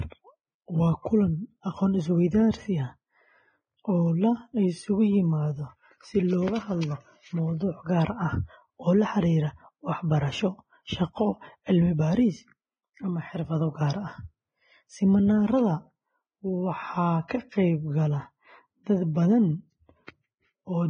waa kulan aqoon-isweydaarsi ah oo la isugu yimaado si looga hadlo mowduuc gaar ah oo la xiriira waxbarasho, shaqo, cilmi-baaris, ama xirfado gaar ah. Seminaarada waxaa ka qeyb gala dad badan oo